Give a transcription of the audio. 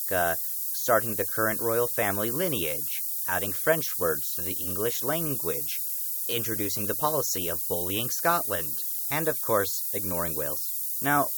uh, starting the current royal family lineage, adding French words to the English language, introducing the policy of bullying Scotland, and of course, ignoring Wales. Now,